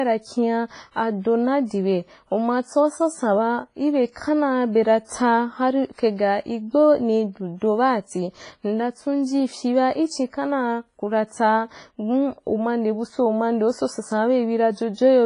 ra kin’a ado na dibe, umatsau sansan ba ibe khana bera tsaa harì kaî gaa, igbeu nii du do baatî, ndatsum ji fyiba ichin khanaa uratsaa, dan, uma ndebuso, uma ndeu so sansan ba bei bi ra jojoiyo